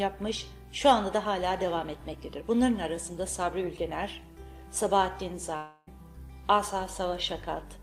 yapmış, şu anda da hala devam etmektedir. Bunların arasında Sabri Ülgener, Sabahattin Zaim, Asa Savaş Akat,